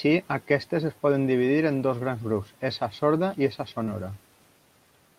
aquestes es poden dividir en dos grans grups: essa sorda i essa sonora.